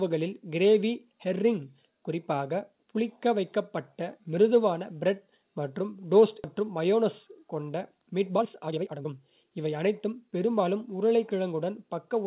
உணவுகளில் gravy, herring குறிப்பாக புளிக்கவைக்கப்பட்ட, மிருதுவான பிரெட் மற்றும் டோஸ்ட் மற்றும் மயோனைஸ் கொண்ட மீட்பால்ஸ் ஆகியவை அடங்கும், இவை அனைத்தும் பெரும்பாலும். உருளைக்கிழங்குடன் பக்க